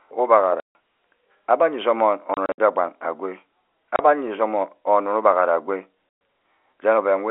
ubaghara abbe aye izum onun ubaghara agwe. then oven wu